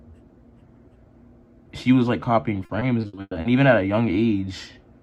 she was like copying frames and stuff like that and even at a young age